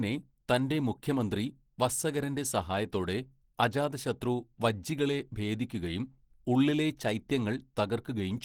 തൻ്റെ മുഖ്യമന്ത്രി വസ്സകരൻ്റെ സഹായത്തോടെ, അജാതശത്രു വജ്ജികളെ ഭേദിക്കുകയും, ഉള്ളിലെ ചൈത്യങ്ങൾ തകർക്കുകയും